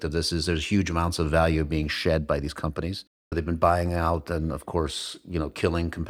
of this is there's huge amounts of value being shed by these companies. They've been buying out and of course, you know, killing